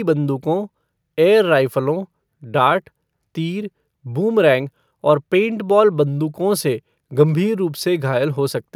बंदूकों, air राइफ़लों, dart, तीर, boomerang और पेंटबॉल बंदूकों से गंभीर रूप से घायल हो सकते